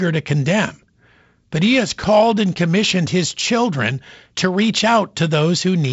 to condemn. But he has called and commissioned his children to reach out to those who need